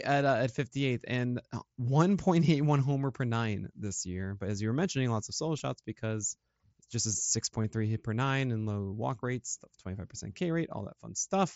at uh, at 58 and uh, 1.81 homer per nine this year. But as you were mentioning, lots of solo shots because it's just a 6.3 hit per nine and low walk rates, 25% K rate, all that fun stuff.